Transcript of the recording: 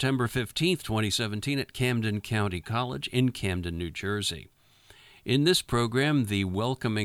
September 15th, 2017, at Camden County College in Camden, New Jersey. In this program, the welcoming